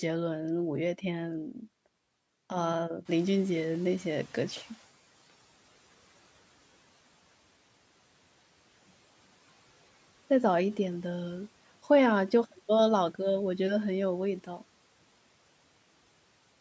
杰伦、五月天，呃，林俊杰那些歌曲。再早一点的会啊，就很多老歌，我觉得很有味道。